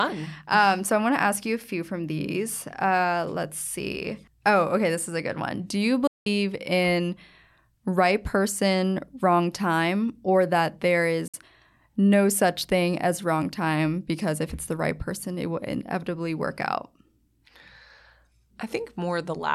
Fun. Um, so I want to ask you a few from these. Uh, let's see. Oh, okay, this is a good one. Do you believe in right person, wrong time, or that there is no such thing as wrong time because if it's the right person, it will inevitably work out. I think more the